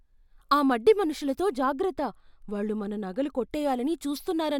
ఆ మడ్డి మనుషులతో జాగ్రత్త. వాళ్ళు మన నగలు కొట్టేయ్యాలని చూస్తున్నారనుకుంటా.